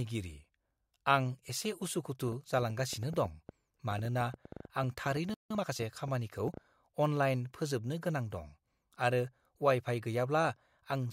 नायगिरिः "आं एसे उसु-खुथु जालांगासिनो दं, मानोना आं थारैनो माखासे खामानिखौ अनलाइन फोजोबनो गोनां दं, आरो वाइ-फाइ गैयाब्ला आं